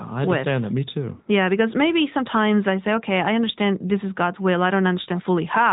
I understand with. that. Me too. Yeah, because maybe sometimes I say, okay, I understand this is God's will. I don't understand fully how,